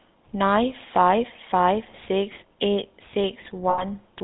nine five five six eight six one